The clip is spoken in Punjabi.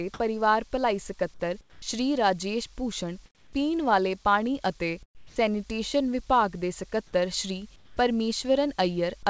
ਪਰਿਵਾਰ ਭਲਾਈ ਸਕੱਤਰ ਸ਼੍ਰੀ ਰਾਜੇਸ਼ ਭੂਸ਼ਣ, ਪੀਣ ਵਾਲੇ ਪਾਣੀ ਅਤੇ ਸੈਨੀਟੇਸ਼ਨ ਵਿਭਾਗ ਦੇ ਸਕੱਤਰ ਸ਼੍ਰੀ ਪਰਮੇਸ਼ਵਰਨ ਅਈਅਰ